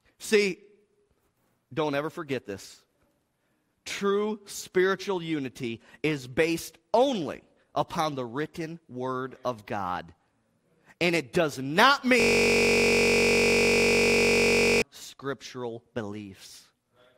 See, don't ever forget this. True spiritual unity is based only upon the written word of God. And it does not mean unscriptural beliefs.